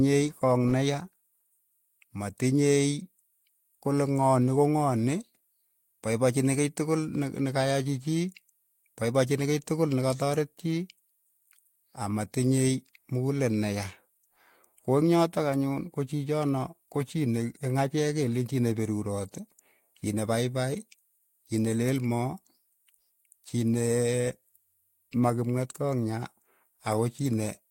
koong' neya, matinyei kole ng'o ni ko ng'o ni, paipachini kei tukul ne- nekayachi chii, mpaipachini kei tukul ne kataret chii, ama tinyei mukuleel ne ya. ko ing' yotok anyun, ko chii choo no, ko chii ne eng' achek keleen chii ne iperuroot, chii ne paipai, chii ne leel moo, chii nee makipng'etkon'g ya, ako chii ne